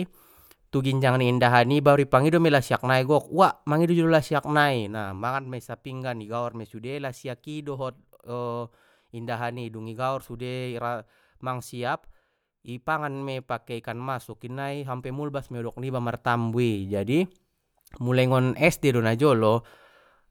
tu ginjang ni indahan i baru ipangido mei lasiak nai gok uak mangido jolo lasiak nai na mangan mei sapinggan i gaor mei sude lasiak i dohot indahan i dungi i gaor sude mang siap i pangan mei pake ikan mas tokinnai sampe mulbas mei odok niba martambu i jadi mulai ngon es de do na jolo